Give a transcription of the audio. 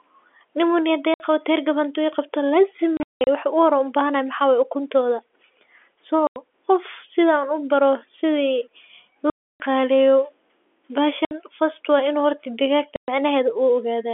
pneumonia haday iqawato , hergeb haduu iqabto lazim waye waxi uhore an ubahanayo waxaa waye ukuntoda , so qof sidan ubaro sidi lodaqaleyo bahashan first waxaa way in digagtan micnaheda uu ogadah.